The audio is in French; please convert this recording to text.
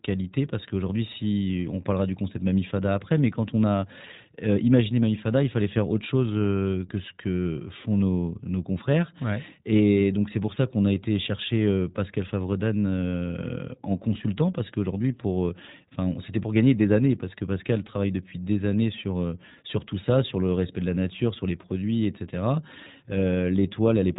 qualité, parce qu'aujourd'hui, si on parlera du concept Mamifada après, mais quand on a euh, imaginer Maïfada, il fallait faire autre chose euh, que ce que font nos, confrères. Et donc c'est pour ça qu'on a été chercher euh, Pascal Favredan en consultant parce qu'aujourd'hui pour enfin c'était pour gagner des années parce que Pascal travaille depuis des années sur sur tout ça, sur le respect de la nature, sur les produits, etc. L'étoile, elle pas